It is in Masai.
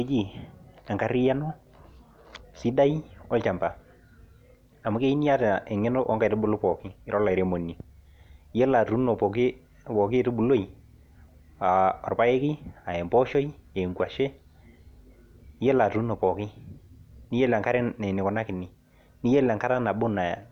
wueji enkarriaano, sidai olchamba amuu keyiu niata eng'eno oonkaitubul pookin ira olairemoni iyolo atuuno pooki aitubului aa orpaeki aa empooshoi aa enkuashei iyolo atuuno pooki niyolo enkare ineikunakini niyolo naa enkata nabo naa